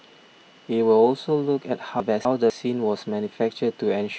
it will also look at how the vaccine was manufactured to ensure